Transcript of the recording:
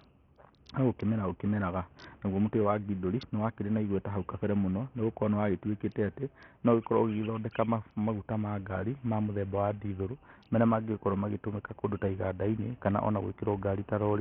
nogũkĩmera ũkĩmeraga nagũo mũtĩ ũyũ wa ngindũri nĩ warĩ na igweta hau kambere mũno nĩ gũkorwo nĩ wagĩtuĩkĩte atĩ no ũgĩkorwo ũgĩgĩthondeka maguta ma ngari ma mũthemba wa ndithero marĩa magĩkorwo magĩtumĩka kũndũ ta iganda-inĩ kana ona gwĩkĩrwo ngari ta rori